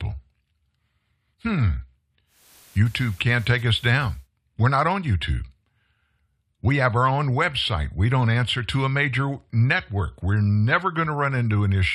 Hmm, YouTube can't take us down. We're not on YouTube. We have our own website. We don't answer to a major network. We're never going to run into an issue